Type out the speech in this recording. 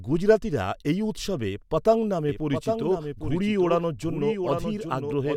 গুজরাতিরা এই উৎসবে 'পতং' নামে পরিচিত ঘুড়ি ওড়ানোর জন্য অধীর আগ্রহে